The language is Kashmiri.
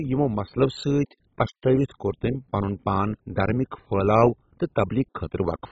یِمو مسلو سۭتۍ پچھتاوِتھ کوٚر تٔمۍ پنُن پانۍ دھرمٕک پھلٲؤ تہٕ تبلیغ خٲطرٕ وقف۔